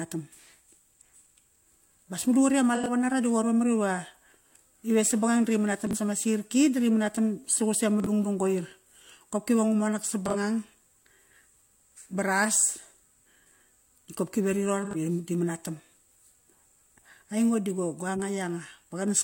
manetam. Bas madu qari ama lavo nara di qoir memar iva, ive sabangang ri manatam sam sirki da ri manatam sa qusem ma dungdung qoir. Qopki ve ngu monak sabangang. Ba ras natk kopki ve ri ror ba ri manatam. Aingo di go guanga yanga. Ma